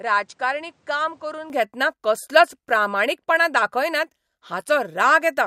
राजकारणी काम करून घेतना कसलोच प्रामाणिकपणां दाखयनात हाचो राग येता.